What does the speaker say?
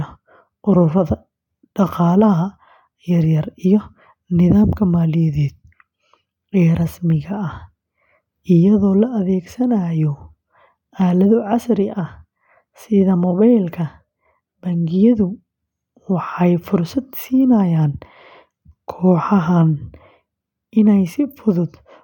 ururrada dhaqaalaha yaryar iyo nidaamka maaliyadeed ee rasmiga ah; iyadoo la adeegsanayo aalado casri ah sida mobaylka, bangiyadu waxay fursad siinayaan kooxahan inay si fudud